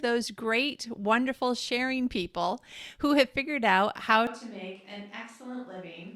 those great, wonderful sharing people who have figured out how to make an excellent living